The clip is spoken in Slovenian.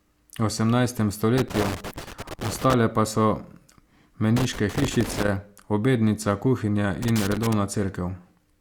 osemnajstem stoletju, ostale pa so meniške hišice, obednica, kuhinja in redovna cerkev.